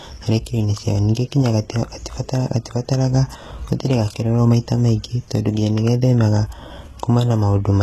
harĩ kiro ciao, ingĩ gatibataraga gũtinda gakĩrorwo tondũ nĩgethemega kuma na maũndũ